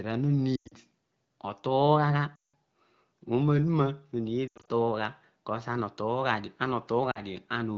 omd otuugha cus ama otuugha dio ama